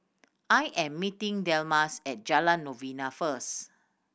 I am meeting Delmas at Jalan Novena first